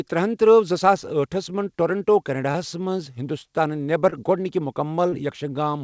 مِترن تر٘ٲو زٕساس أٹہس منٛز ٹورنٛٹو، کیٚنَڈاہس منٛز ہِنٛدُستانہٕ نٮ۪بَر گۄڈنِكہِ مُکمل یَکشگان